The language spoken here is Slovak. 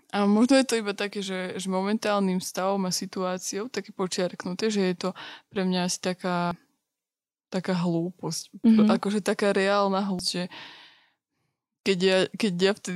a možno je to iba také, že, že momentálnym stavom a situáciou také počiarknuté, že je to pre mňa asi taká, taká hlúposť. Mm-hmm. Akože taká reálna hlúposť, že keď ja, keď ja vtedy